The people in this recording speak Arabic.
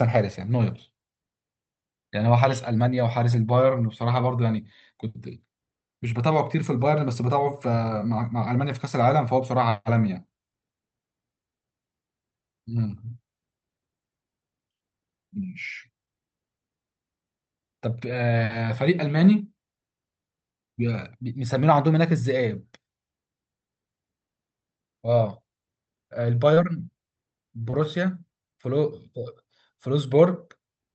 حارس يعني نوير يعني هو حارس المانيا وحارس البايرن بصراحه برضو يعني كنت مش بتابعه كتير في البايرن بس بتابعه في مع, مع المانيا في كاس العالم فهو بصراحه عالمي يعني مم. ماشي طب آه فريق الماني بي- مسمينه عندهم هناك الذئاب اه البايرن بروسيا فلو فلوسبورج